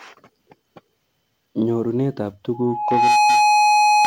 Nyurunet ab tuguk kokelchin